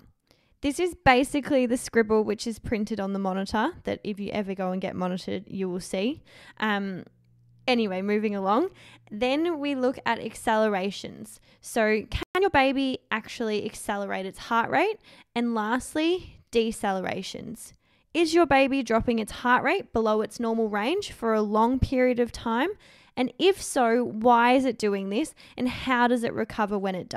This is basically the scribble which is printed on the monitor that if you ever go and get monitored, you will see. Um, anyway, moving along. Then we look at accelerations. So, can your baby actually accelerate its heart rate? And lastly, decelerations. Is your baby dropping its heart rate below its normal range for a long period of time? And if so, why is it doing this and how does it recover when it